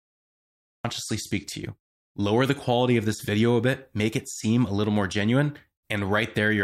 subconsciously speak to you. Lower the quality of this video a bit, make it seem a little more genuine, and right there you're